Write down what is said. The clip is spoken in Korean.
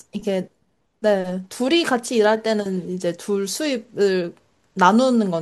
이게 네, 둘이 같이 일할 때는 이제 둘 수입을 나누는